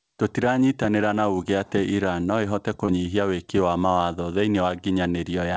"Tutiranyitanira na uge ati Iran noo ihote kunyihia wiiki wa mawatho thiinie wa nginyanirioya